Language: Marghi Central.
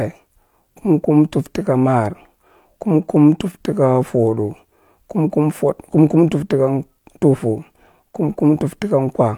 kum- kum ntuf taka makar, kum- kum ntuf taka fodu, kum- kum fod- kum- kum ntuf taka ntufu, kum- kum ntuf taka nkwa